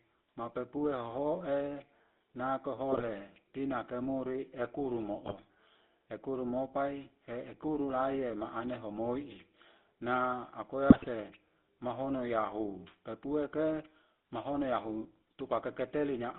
mapapue hohoe nakohore tinake muri ekuru mo'o ekurumo'o ekuru mopai ekuru laye maane hemoi'i na akuese mahono yahu pepueke, mahono yahu tupakeketeli